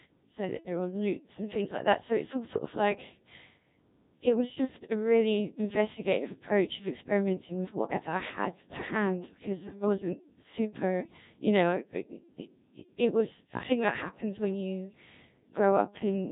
so that they're on loops and things like that. So it's all sort of like it was just a really investigative approach of experimenting with whatever I had to hand because mm-hmm. I wasn't super, you know, it, it, it, was, I think that happens when you grow up in,